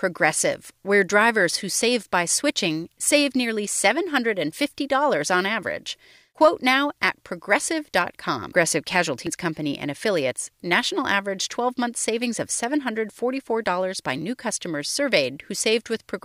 Progressive, where drivers who save by switching save nearly $750 on average. Quote now at progressive.com. Progressive Casualty Company and affiliates. National average 12-month savings of $744 by new customers surveyed who saved with